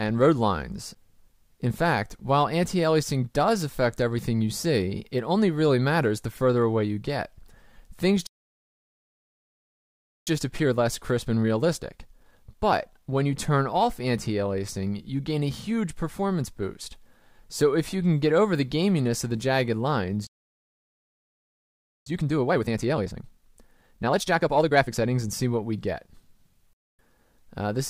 and road lines. In fact, while anti aliasing does affect everything you see, it only really matters the further away you get. Things just appear less crisp and realistic. But when you turn off anti aliasing, you gain a huge performance boost. So if you can get over the gaminess of the jagged lines, you can do away with anti aliasing. Now let's jack up all the graphic settings and see what we get. Uh, this